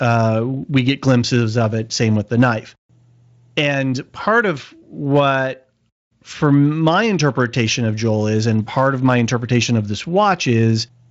uh, we get glimpses of it. Same with the knife. And part of what, for my interpretation of Joel is, and part of my interpretation of this watch is,